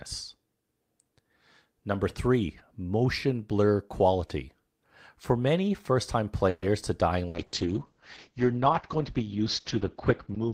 Number three, motion blur quality. For many first time players to Dying Light 2, you're not going to be used to the quick